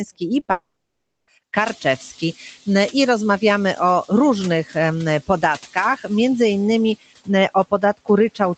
Polański i pan Karczewski i rozmawiamy o różnych podatkach, między innymi o podatku ryczałtowym,